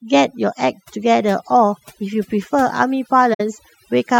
get your act together or if you prefer army parlance wake up